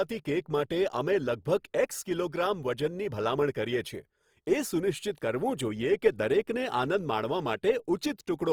Cake માટે, અમે લગભગ એક્સ કિલોગ્રામ વજનની ભલામણ કરીએ છીએ. એ સુનિશ્ચિત કરવું જોઈએ કે દરેકને આનંદ માણવા માટે ઉચિત ટુકડો